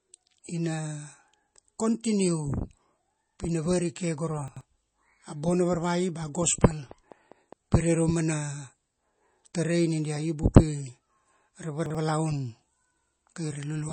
ina, continue pi na varike go ra bona varvai ba gospel pire ra mana tarai nina dia iba upi, ra varvalaun kai ra Luluai,